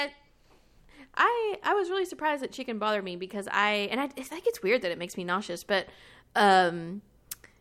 I, I, I was really surprised that chicken bothered me because I and I, think it's weird that it makes me nauseous, but um,